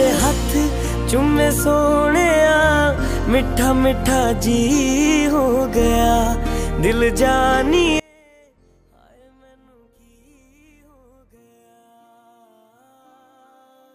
हाथ चूमे सोने मिठा मिठा जी हो गया दिल जानिए हाय मैनू की हो गया